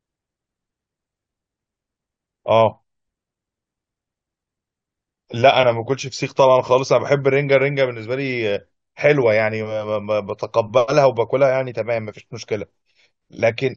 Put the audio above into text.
اه لا انا ما باكلش فسيخ طبعا خالص انا بحب الرنجه الرنجه بالنسبه لي آه، حلوه يعني ما- ما- بتقبلها وباكلها يعني تمام مفيش مشكله لكن